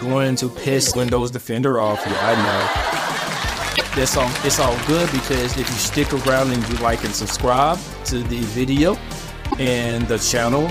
going to piss Windows Defender off here, I know. that's all, it's all good because if you stick around and you like and subscribe to the video and the channel,